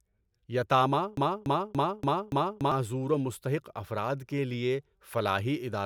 یتامیٰ، معذور و مستحق افراد کے لئے فلاحی اداروں